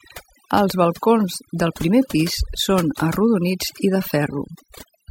Els balcons del primer pis són arrodonits i de ferro.